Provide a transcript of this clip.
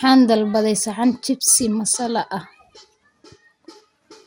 Waxaan dalbaday saxan jibsi masala ah